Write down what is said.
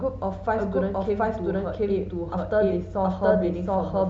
a group of five student came to her aid after they saw her